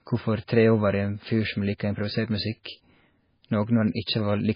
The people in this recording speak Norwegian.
Hvorfor tre over i en fyr som liker improvisert musikk noe når han ikke var likte